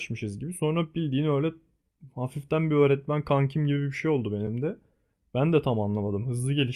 gibi. Sonra bildiğin öyle hafiften bir öğretmen kankim gibi bir şey oldu benim de. Ben de tam anlamadım. Hızlı gelişti